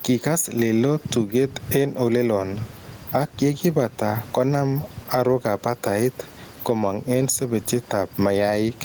Kikass Lello tukeet en oleloon ak yekiibaata konaam arookab batayit komang en sebetyeetab mayaik